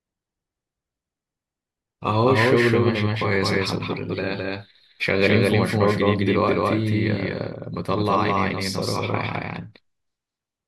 اهو الشغل ماشي كويس الحمد لله شغالين في مشروع جديد دلوقتي آه، مطلع عينينا الصراحة يعني